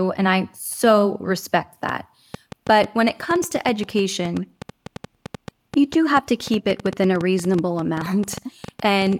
And I so respect that. But when it comes to education, you do have to keep it within a reasonable amount. And